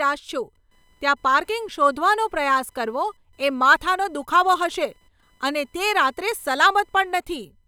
નિરાશ છું. ત્યાં પાર્કિંગ શોધવાનો પ્રયાસ કરવો એ માથાનો દુખાવો હશે, અને તે રાત્રે સલામત પણ નથી.